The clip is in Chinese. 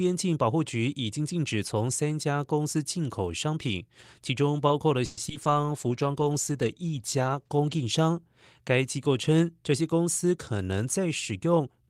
边境保护局已经禁止从三家公司进口商品，其中包括了西方服装公司的一家供应商。该机构称，这些公司可能在使用